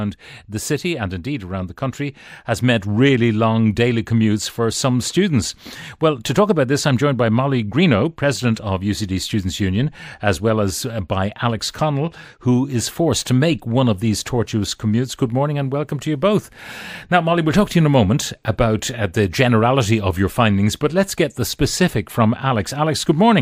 the city and indeed around the country has meant really long daily commutes for some students. Well, to talk about this, I'm joined by Molly Greenough, president of UCD Students' Union, as well as uh, by Alex Connell, who is forced to make one of these tortuous commutes. Good morning and welcome to you both. Now, Molly, we'll talk to you in a moment about uh, the generality of your findings, but let's get the specific from Alex. Alex, good morning.